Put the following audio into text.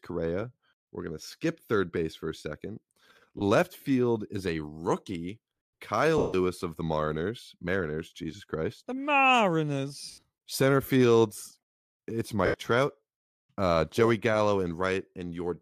Correa. We're going to skip third base for a second. Left field is a rookie, Kyle Lewis of the Mariners. Mariners, Jesus Christ. The Mariners. Center fields, it's Mike Trout, uh, Joey Gallo and right, and